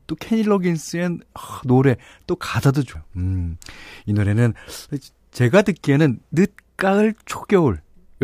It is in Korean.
또 케니 로긴스의 어, 노래 또 가사도 좋아요. 음. 이 노래는 제가 듣기에는 늦가을 초겨울